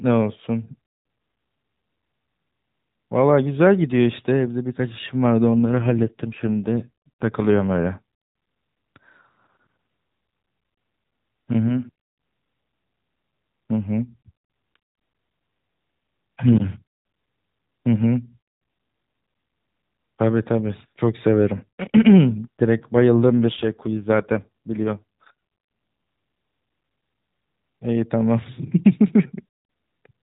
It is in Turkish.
ne olsun. Valla güzel gidiyor işte. Evde birkaç işim vardı onları hallettim şimdi. Takılıyorum öyle. Hı hı. Hı hı. Hı hı. hı. Tabii tabii. Çok severim. Direkt bayıldığım bir şey quiz zaten. Biliyorum. İyi tamam.